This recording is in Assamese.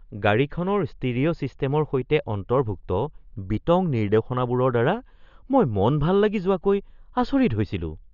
গাড়ীখনৰ ষ্টিৰিঅ' ছিষ্টেমৰ সৈতে অন্তৰ্ভুক্ত বিতং নিৰ্দেশনাবোৰৰ দ্বাৰা মই মন ভাল লাগি যোৱাগৈ আচৰিত হৈছিলোঁ।